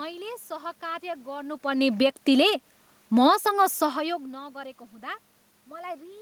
मैले सहकार्य गर्नुपर्ने व्यक्तिले मसँग सहयोग नगरेको हुँदा मलाई